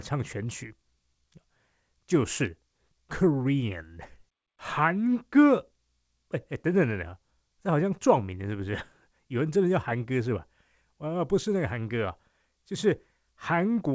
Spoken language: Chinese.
唱全曲，就是 Korean 韩歌。哎，等等等等，这好像撞名了，是不是？有人真的叫韩哥是吧？啊，不是那个韩哥啊，就是韩国